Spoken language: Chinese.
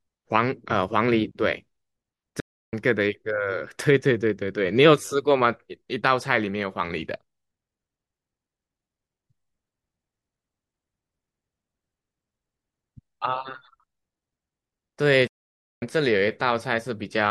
黄呃黄梨，对，这个的一个，对对对对对，你有吃过吗？一一道菜里面有黄梨的。啊。对，们这里有一道菜是比